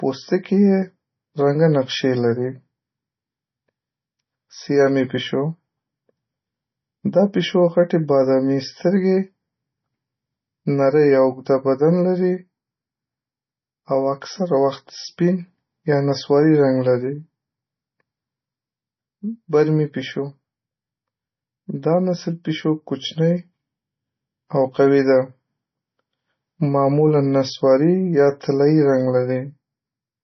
پوستکی یې رنګه نقشي لري .سیامی پیشو: دا پیشو غټی بادامي سترګي، نرۍ او اوږده بدن لري او اکثره وخت سپین یا نصواری رنګ لري .برمی پیشو: دا نسل پیشو کوچنۍاو قوی ده معمولا نصواری یا طلايي رنګ لري